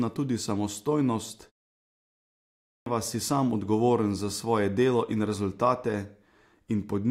tudi samostojnost, dneva si sam odgovoren za svoje delo in rezultate in pod